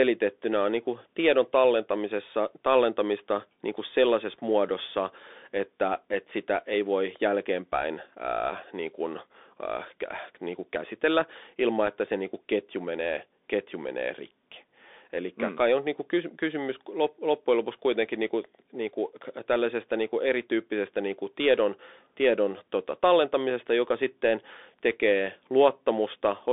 selitettynä on niin kuin tiedon tallentamisessa, tallentamista niin kuin sellaisessa muodossa, että, että sitä ei voi jälkeenpäin ää, niin kuin, ää, niin kuin käsitellä ilman, että se niin kuin ketju, menee, ketju menee rikki. Eli mm. kai on niin kuin kysymys loppujen lopuksi kuitenkin niin kuin, niin kuin tällaisesta niin kuin erityyppisestä niin kuin tiedon, tiedon tota, tallentamisesta, joka sitten tekee luottamusta